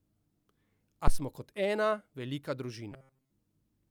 A smo kot ena velika družina.